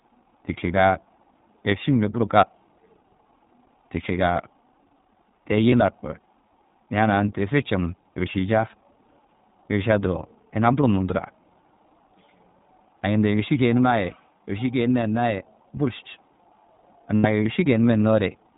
te kega. Êrši mire bur gal, te kegaa te jillar ñaana aŋ tigisi cêma êršijaa. Êrša duro ina bur mundura. Aŋ inda êriši genimaa ye êriši geenne hinnaa ye bur šiša. Inda aŋ êrši geenimme hinnoo re